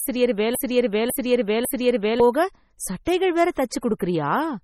போக, சட்டைகள் வேற தச்சுக் கொடுக்கறியா....